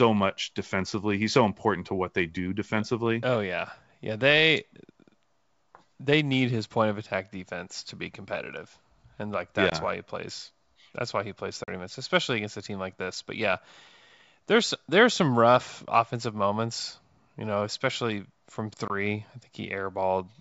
much defensively. He's so important to what they do defensively. Oh yeah. Yeah, they they need his point of attack defense to be competitive and like that's yeah. why he plays. That's why he plays 30 minutes, especially against a team like this. But yeah, there's there's some rough offensive moments, you know, especially from three. I think he airballed